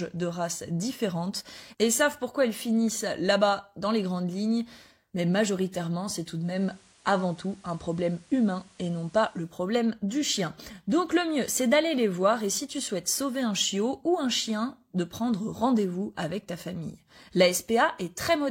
de races différentes et savent pourquoi ils finissent là-bas dans les grandes lignes, mais majoritairement c'est tout de même avant tout un problème humain et non pas le problème du chien. Donc le mieux c'est d'aller les voir et si tu souhaites sauver un chiot ou un chien, de prendre rendez-vous avec ta famille. La SPA est très